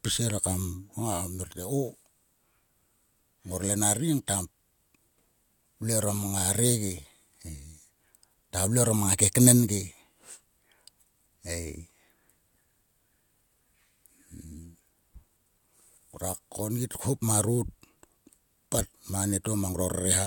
pis e re kam. Nga mnor te o ngor lenar ri ngata vle orom nga re ge ei. Ta vle orom nga keknen ge ei. Ngruak konit hop marot. pat mang anieto mang ngruaro reha